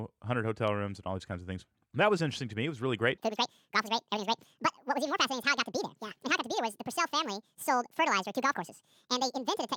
know 100 hotel rooms and all these kinds of things. And that was interesting to me. It was really great. Food was great. Golf was great. Everything was great. But what was even more fascinating is how it got to be there. Yeah. And how it got to be there was the Purcell family sold fertilizer to golf courses. And they invented a